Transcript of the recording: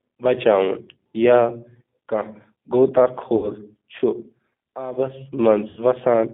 والٮ۪ن خٲطرٕ چھُ آکسیجن